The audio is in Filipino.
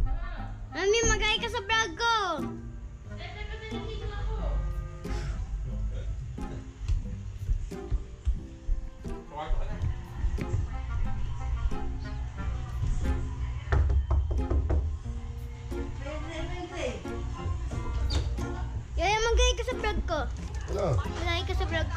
Ano? mag ka sa vlog